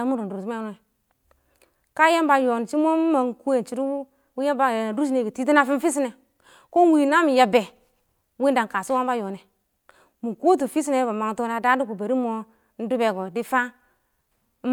a mʊr dʊrtɪmɛ wɪ nɪ wɔ, ka yamba yoon shɪ mɔ mɪ mang kʊwɛn shɪdɔ ba dʊrshɪnɪ kʊ tɪtɪ a dʊr fɪshɪnɛ, kɔn ɪng wɪ namɪ yabbɛ wɪ ɪng da ɪng kashɔ wanghɪn ba yoon nɛ, mɪ kɔtʊ fɪshʊ nɛ bɪ mang tɔ na dadɔ ɪng mɔ ɪng dʊbɛ kɔ dɪ fa ɪng